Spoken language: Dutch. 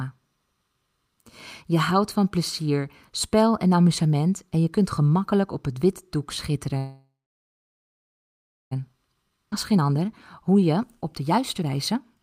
Je houdt van plezier, spel en amusement en je kunt gemakkelijk op het wit doek schitteren. als geen ander hoe je op de juiste wijze